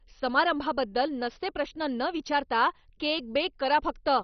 समारंभाबद्दल नसते प्रश्न न विचारता केक बेक करा फक्त!